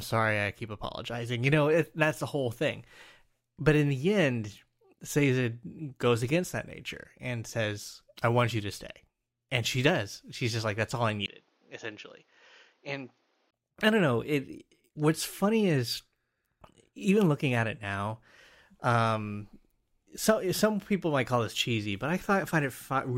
sorry. I keep apologizing. You know, it, that's the whole thing but in the end, it goes against that nature and says, I want you to stay. And she does. She's just like, that's all I needed, essentially. And I don't know. It. What's funny is, even looking at it now, um, so some people might call this cheesy, but I thought find it